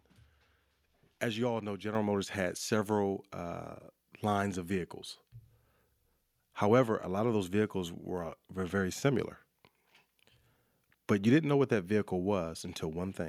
As you all know, General Motors had several uh, lines of vehicles. However, a lot of those vehicles were, were very similar. But you didn't know what that vehicle was until one thing,